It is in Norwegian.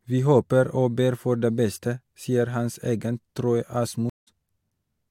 Vi håper og ber for det beste, sier hans agent Troy Asmus.